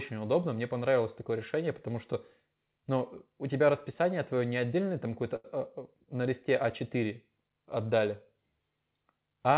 очень удобно, мне понравилось такое решение, потому что ну, у тебя расписание твое не отдельное, там какое-то а, а, на листе А4 отдали, а